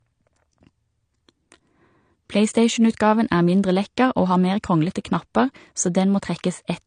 Playstationutgaven er mindre lekker og har mer kronglete knapper, så den må trekkes ett